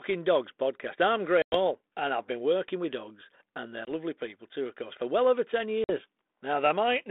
Dogs podcast. I'm Graham Hall, and I've been working with dogs, and they're lovely people too, of course, for well over 10 years. Now, they might